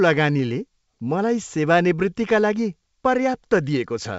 लगानीले मलाई सेवानिवृत्तिका लागि पर्याप्त दिएको छ।